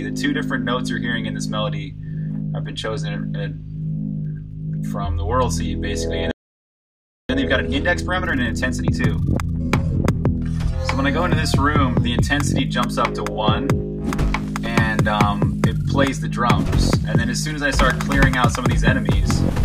The two different notes you're hearing in this melody have been chosen from the world seed, basically. And then they've got an index parameter and an intensity too. So when I go into this room, the intensity jumps up to one, and um, it plays the drums. And then as soon as I start clearing out some of these enemies,